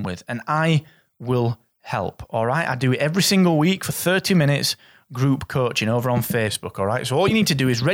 with, and I will help. All right. I do it every single week for 30 minutes group coaching over on Facebook. All right. So all you need to do is